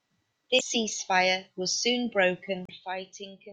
This ceasefire was soon broken fighting